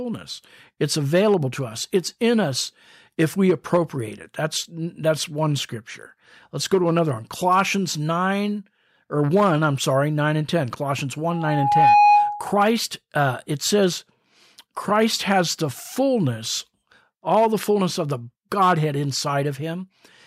fullness it's available to us it's in us if we appropriate it that's that's one scripture let's go to another one colossians 9 or 1 i'm sorry 9 and 10 colossians 1 9 and 10 christ uh, it says christ has the fullness all the fullness of the godhead inside of him